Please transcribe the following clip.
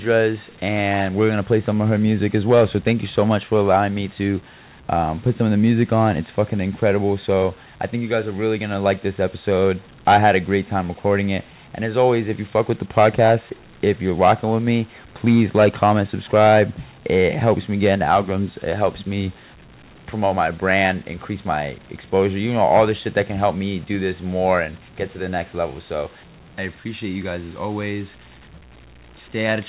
Alvidras and we're gonna play some of her music as well. So thank you so much for allowing me to um, put some of the music on. It's fucking incredible. So I think you guys are really gonna like this episode. I had a great time recording it. And as always, if you fuck with the podcast, if you're rocking with me, please like, comment, subscribe. It helps me get in algorithms. It helps me promote my brand, increase my exposure, you know, all the shit that can help me do this more and get to the next level. So I appreciate you guys as always. Stay out of